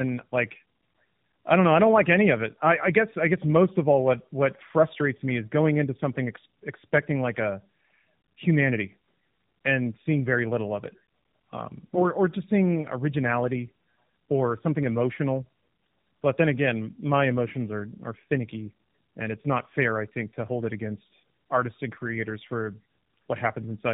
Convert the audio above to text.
then like, I don't know, I don't like any of it. I, I guess I guess most of all, what what frustrates me is going into something ex- expecting like a humanity and seeing very little of it, um, or or just seeing originality or something emotional. But then again, my emotions are are finicky, and it's not fair, I think, to hold it against artists and creators for what happens inside